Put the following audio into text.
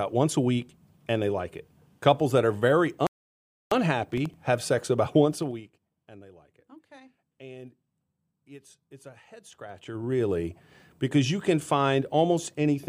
once a week and they like it. Couples that are very unhappy have sex about once a week and they like it. Okay. And it's it's a head scratcher really because you can find almost anything